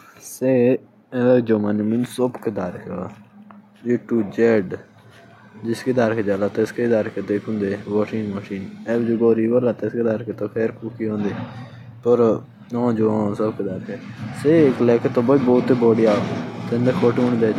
होती ह तो उसमें कपड़े धोने की जरूरत ही